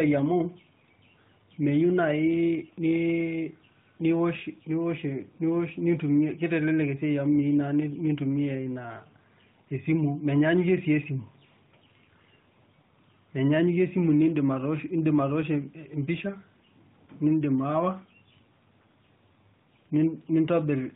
amu miyiu nai nii niwosh niwosh niwosh nitumie, kitelelek esiai amu miyiu naa nintumia ina esimu, menyaanyuke sii esimu menyaanyuke esimu niinidm atooshie empisha, indim atooshie empisha , niindim aawa, nint nintobir